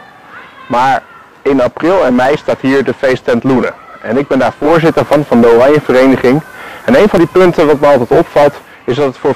maar in april en mei staat hier de feesttent Loenen. En ik ben daar voorzitter van, van de Oranje Vereniging. En een van die punten wat me altijd opvalt, is dat het voor